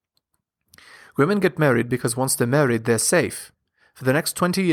Women get married because once they're married, they're safe. For the next 20